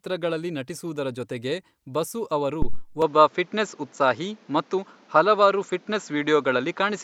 ಚಲನಚಿತ್ರಗಳಲ್ಲಿ ನಟಿಸುವುದರ ಜೊತೆಗೆ, ಬಸು ಅವರು ಒಬ್ಬ ಫಿಟ್ನೆಸ್ ಉತ್ಸಾಹಿ ಮತ್ತು ಹಲವಾರು ಫಿಟ್ನೆಸ್ ವೀಡಿಯೊಗಳಲ್ಲಿ